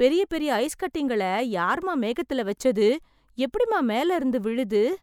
பெரிய பெரிய ஐஸ்கட்டிங்கள யார்மா மேகத்துல வெச்சது... எப்டிமா மேலயிருந்து விழுது...